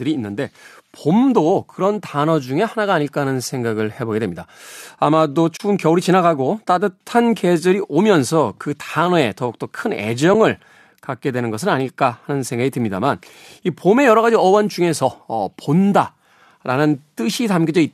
있는데 봄도 그런 단어 중에 하나가 아닐까 하는 생각을 해보게 됩니다. 아마도 추운 겨울이 지나가고 따뜻한 계절이 오면서 그 단어에 더욱더 큰 애정을 갖게 되는 것은 아닐까 하는 생각이 듭니다만 이 봄의 여러 가지 어원 중에서 어, 본다 라는 뜻이 담겨져